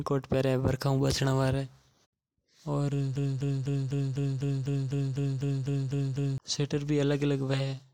रेनकोट पेरे वर्षा हु वचना हरु। स्वेटर भी अलग अलग तरह र हा